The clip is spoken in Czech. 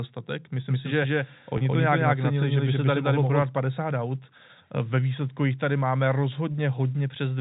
nedostatek. Myslím si, že oni to nějak nacenili, že by se tady mohlo prodat 50 aut. Ve výsledku jich tady máme rozhodně hodně přes